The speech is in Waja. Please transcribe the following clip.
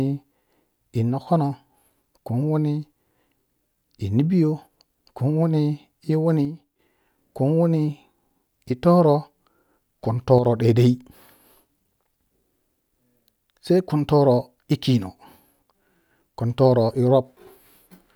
kunwuni yi nibiyo kunwuni yi wuni kunwuni yi toro kuntoro daidai sei kuntoro yi kino kuntoro yi rop